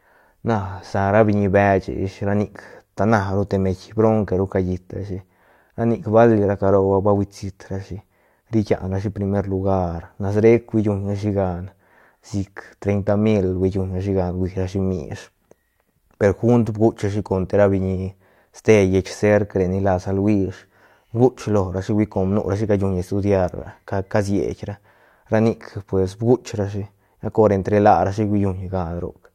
Na sa ra biñi beche ish ra nic ta na ru te meid bronque calliit rashi ra nic bali ra caro va hui siit rashi ri llan rashi primer lugar nas rec hui llunrashi gan sic treita mil hui llun rashi gan hui ra mish per junt bguch rashi con te ra biñi ste lleich serc re ni la san luish bguch lorashi hui com nurashi calluñ estudiar a ca- ca siet ra ra nic pues bguch rachi gal cor entre larashi hui lluñ gan roc